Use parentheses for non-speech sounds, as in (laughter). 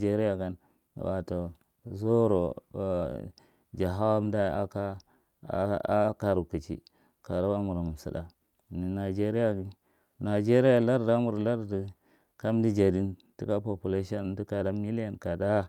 nigeria gan wato, zauro (hesitation) ja hau amda ara karu kaji karuwa mur mwa msida. Nigeria ga nigeria landamur, larda kamda jading, taka population amda kada, miliyan kada